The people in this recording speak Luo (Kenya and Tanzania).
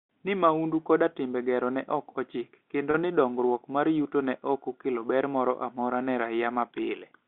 Ni mahundu koda timbe gero ne ok ochik, kendo ni dongruok mar yuto ne ok okelo ber moro amora ne raia mapile.